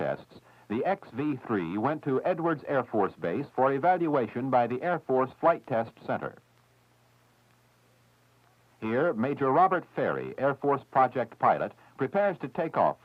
tests, the XV-3 went to Edwards Air Force Base for evaluation by the Air Force Flight Test Center. Here, Major Robert Ferry, Air Force project pilot, prepares to take off